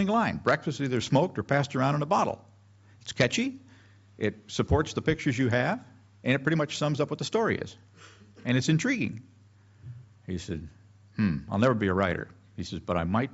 line. Breakfast is either smoked or passed around in a bottle. It's catchy. It supports the pictures you have. And it pretty much sums up what the story is. And it's intriguing. He said, hmm, I'll never be a writer. He says, but I might